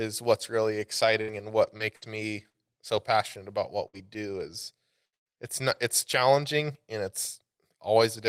is what's really exciting and what makes me so passionate about what we do. Is it's not it's challenging and it's always a